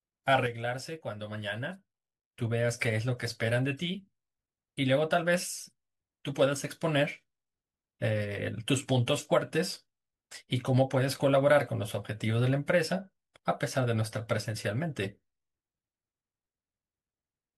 arreglarse cuando mañana tú veas qué es lo que esperan de ti y luego tal vez tú puedas exponer eh, tus puntos fuertes y cómo puedes colaborar con los objetivos de la empresa a pesar de no estar presencialmente.